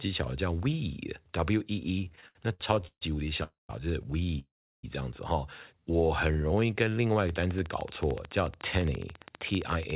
级小的叫 wee w e e，那超级无敌小就是 wee 这样子哈。我很容易跟另外一个单词搞错，叫 tiny t i a n y tiny